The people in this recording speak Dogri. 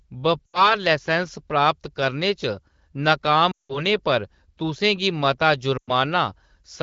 बपार लसैंस्स प्राप्त करने च नकाम रौह्‌‌‌ने पर तुसें गी मता जुर्माना,